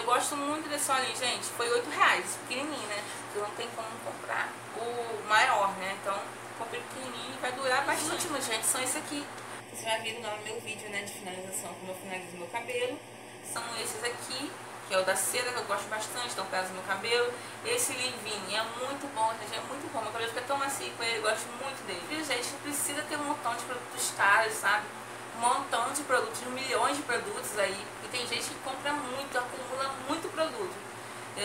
gosto muito desse olhinho, gente. Foi 8 reais, pequenininho, né? Porque não tem como comprar o maior, né? Então, comprei pequenininho e vai durar bastante. Os últimos, gente, são esse aqui. Vocês já viram lá no meu vídeo, né, de finalização, como eu finalizo meu cabelo. São esses aqui, que é o da cera, que eu gosto bastante, então peso no meu cabelo. Esse livinho é muito bom, gente, é muito bom. Meu cabelo fica tão macio com ele, eu gosto muito dele. E, gente? Não precisa ter um montão de produtos caros, sabe? montão de produtos, milhões de produtos aí, e tem gente que compra muito, acumula muito produto. Eu